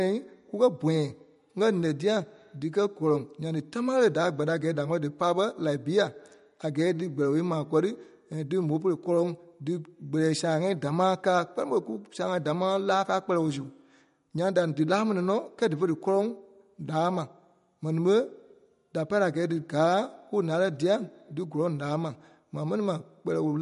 mai. Kùkɛ pɔ̃yɛ ǹyɛɛ lɛ̀ dia díkɛ kɔ́lɔŋ nyaŋ dí támaa ɣele da kpɛtɛ a kɛɛ dí wɛli dí pa ɓe Laibia, a kɛɛ dí kpɛlɛɛ woo maa kɔri dí mò pere kɔ́lɔŋ. Dí Kpɛlɛɛ saâi-ŋai dámaa kaa kpɛ́ni fêi kù saâ-ŋai dámaa laa kaa kpɛlɛɛ woo su. Nyaŋ da dílaa mɛni nɔ̀ kɛɛ dífe dí kɔ́lɔŋ da a ma. Mɛni ɓe da pai laa a kɛɛ díkaa kù laa lɛ̀ dia dí kɔ́lɔn laa ma. Maa mɛni ma Kpɛlɛɛ woo